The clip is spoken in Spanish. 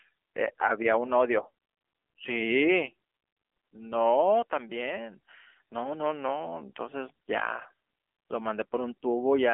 eh, había un odio. Sí, no, también. No, no, no. Entonces ya lo mandé por un tubo